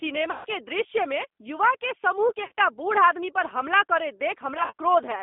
Cinema के दृश्य मे युवा के समूह के एकटा बूढ़ आदमी पर हमला करैत देखि हमरा क्रोध आयल।